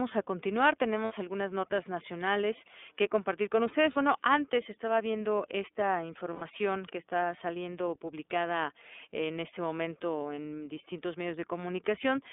vamos a continuar. Tenemos algunas notas nacionales que compartir con ustedes. Bueno, antes estaba viendo esta información que está saliendo publicada en este momento en distintos medios de comunicación